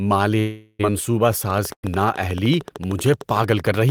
مالیاتی منصوبہ ساز کی نااہلی مجھے پاگل کر رہی ہے!